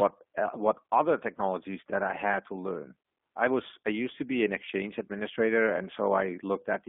what uh, what other technologies that I had to learn. I was I used to be an exchange administrator, and so I looked at